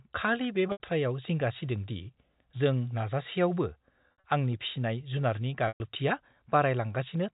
खालि बे बाथ्रायाव जिंगा सिदों दि जों नाजासेआवबो, आंनि फिसिनाय जुनारनि गाग्लोबथिया बारायलांगासिनो